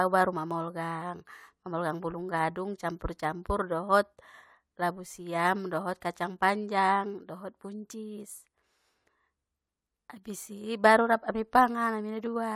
au baru mamolgang, mamolgang bulung gadung campur campur dohot labu siam dohot kacang panjang, dohot buncis. Abis i baru rap ami pangan ami nadua.